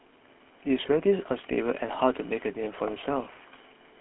it's relatively unstable and hard to make a name for yourself